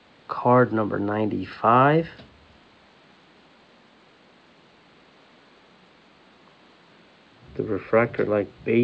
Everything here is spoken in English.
card number 95. The refractor like base